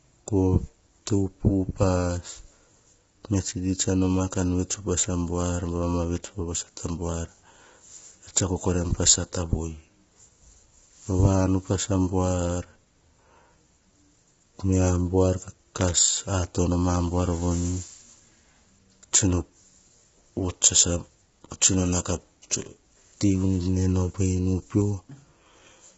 Ko te upas, mia tsi ti tsa noma ka vets upas ambuar, ka mabaima vets va sata ambuar. Tsiako koraim pa sata voni. Vava an upas ambuar, me umbuar kasatono ambuar. Tsino vots sasa, tsino na ka, ti wi nau pa inu pio,